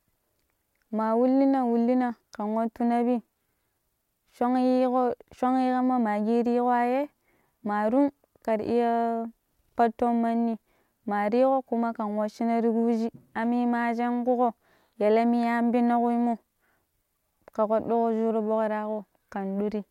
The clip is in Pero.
ma wuluna wuluna ka watu nabi shọn yiiƙo shọn yi kamma maggi riƙowaye ma run kar iya patton mandi ma rekƙo kuma kan washina tiku wishi aammi ma shanduƙo yalami ambina wema ka patuƙo yui boƙra ƙo kan duri.